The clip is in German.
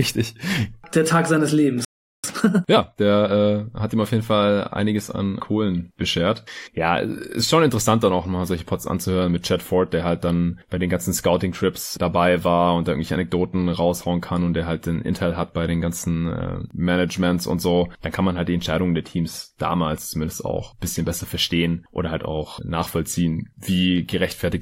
richtig. der Tag seines Lebens. ja, der äh, hat ihm auf jeden Fall einiges an Kohlen beschert. Ja, ist schon interessant dann auch mal solche Pots anzuhören mit Chad Ford, der halt dann bei den ganzen Scouting-Trips dabei war und da irgendwelche Anekdoten raushauen kann und der halt den Intel hat bei den ganzen äh, Managements und so. Dann kann man halt die Entscheidungen der Teams damals zumindest auch ein bisschen besser verstehen oder halt auch nachvollziehen, wie gerechtfertigt